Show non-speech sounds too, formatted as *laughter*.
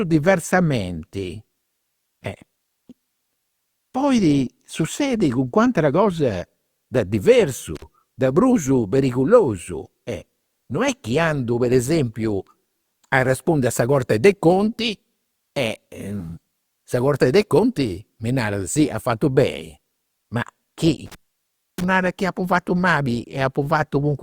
diversamenti *hesitation* podit sussedi calincuna atera cosa de diversu, de prus perigulosu. Non est chi andu, po esempiu, a arrespundi alla corte dei conti e *hesitation* e sa corte dei conti mi narat, sì as fatu beni, ma chi narat chi apu fatu mali e apu fatu calincuna